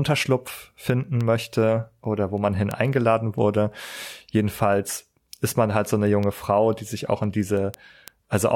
Unterschlupf finden möchte oder wo man hin eingeladen wurde. Jedenfalls ist man halt so eine junge Frau, die sich auch in diese, also auch